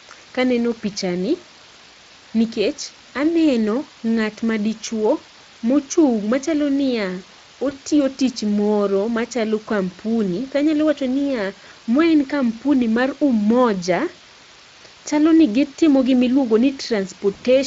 kaneno pichani nikech aneno ng'at ma dichwo mochung' machalo niya otiyo tich moro machalo kampuni tanyalo wacho niya ma en kampuni mar umoja chalo ni gitimo gimiluongo ni transportation